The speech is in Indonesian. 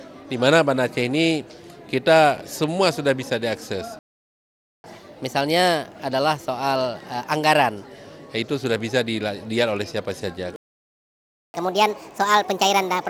di mana Banda Aceh ini kita semua sudah bisa diakses. Misalnya adalah soal uh, anggaran, itu sudah bisa dilihat oleh siapa saja. Kemudian soal pencairan